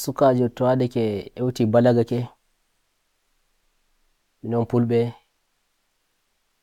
sukajo to yadake heuti balagake minon fulbe